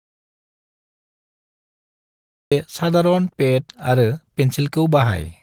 सादारन पेड आरो पेन्सिलखौ बाहाय।